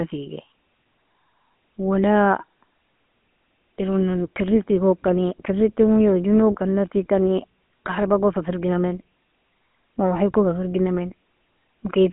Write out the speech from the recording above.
talatige wala eronon karlitigokani karlitigmon nog. tigkani kahraba gon fafrginamen marwahaikon fafrginamen mokifikon